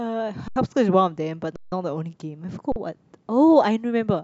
uh hopscotch is one of them but not the only game I forgot what oh I remember